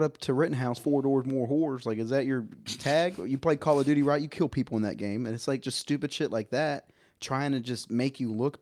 up to Rittenhouse four doors more whores. Like, is that your tag? You play Call of Duty, right? You kill people in that game, and it's like just stupid shit like that, trying to just make you look